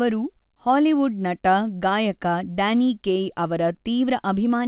ಅವರು ಹಾಲಿವುಡ್ ನಟ-ಗಾಯಕ Danny Kaye ಅವರ ತೀವ್ರ